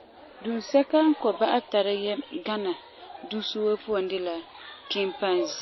Duunsɛka n kɔ'ɔm ba'am tara yɛm gana dusi woo puan de la de la kimpanzee,